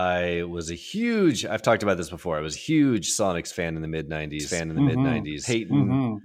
I was a huge I've talked about this before. I was a huge Sonics fan in the mid 90s. Mm-hmm. Payton,